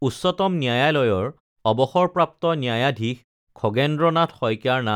উচ্চতম ন্যায়ালয়ৰ অৱসৰপ্ৰাপ্ত ন্যায়াধীশ খগেন্দ্ৰ নাথ শইকীয়াৰ